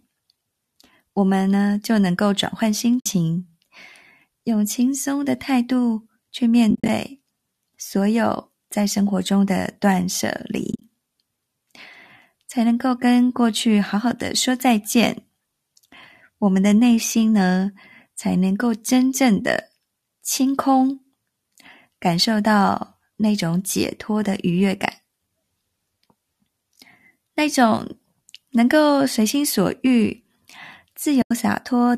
我们呢就能够转换心情，用轻松的态度去面对所有。在生活中的断舍离，才能够跟过去好好的说再见。我们的内心呢，才能够真正的清空，感受到那种解脱的愉悦感，那种能够随心所欲、自由洒脱